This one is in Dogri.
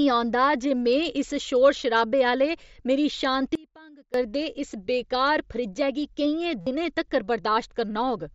निं औंदा जे में इस शोर शराबे आह्‌ले, मेरी शांति करदे इस बेकार फ्रिज्जै गी केइयें दिनें तक्कर बर्दाश्त करना होग!